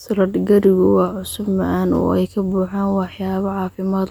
Salad Giriiggu waa cusub, macaan, oo ay ka buuxaan waxyaabo caafimaad